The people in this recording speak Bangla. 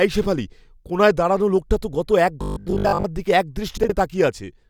এই শেফালি, কোণায় দাঁড়ানো লোকটা তো গত এক ঘন্টা ধরে আমার দিকে একদৃষ্টে তাকিয়ে আছে।